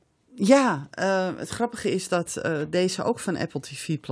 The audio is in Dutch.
Ja, het grappige is dat deze ook van Apple TV